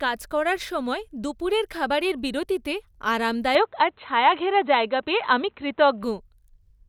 কাজ করার সময় দুপুরের খাবারের বিরতিতে আরামদায়ক আর ছায়াঘেরা জায়গা পেয়ে আমি কৃতজ্ঞ।